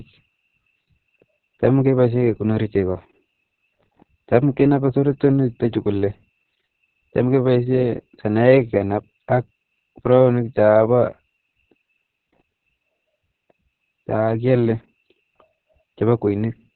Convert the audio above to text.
,cham kepaishe kekonori cheko ,cham kenape sotonik chutachu kole cham kepaishe sanayek kenap ak poroonik cho kiale cho po kweinik